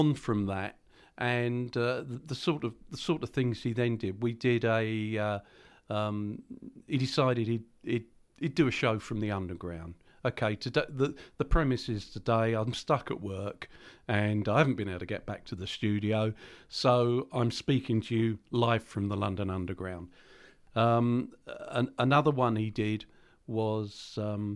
on from that, and uh, the, the, sort of the sort of things he then did. We did a. Uh, um, he decided he'd, he'd, he'd do a show from the underground okay, today the, the premise is today I'm stuck at work and I haven't been able to get back to the studio, so I'm speaking to you live from the London Underground. Um, an, another one he did was um,